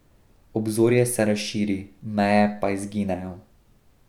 Obzorje se razširi, meje pa izginejo.